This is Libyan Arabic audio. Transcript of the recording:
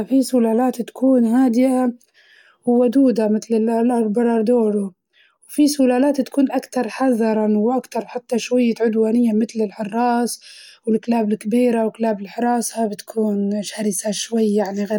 في سلالات تكون هادية وودودة مثل الألبرادورو، وفي سلالات أكتر حذراً وأكنر حتى شوية عدوانية متل الحراس والكلاب الكبيرة وكلاب الحراسة بتكون شرسة شوية يعني غير